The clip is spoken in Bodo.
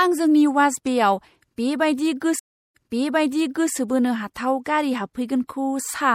आं जोंनि वाश बेआव बेबायदि गोसो बोनो हाथाव गारि हाबफैगोनखौ